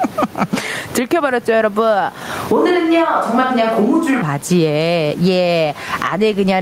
들켜버렸죠, 여러분. 오늘은요, 정말 그냥 고무줄 바지에, 예, 안에 그냥